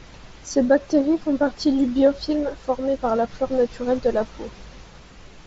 Ces bactéries font partie du biofilm formé par la flore naturelle de la peau.